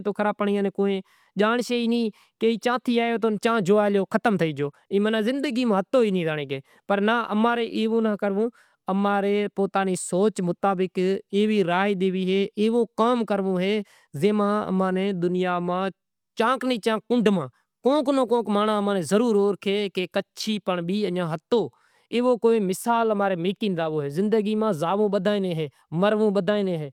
کوئی دعوت آئے تو زایاں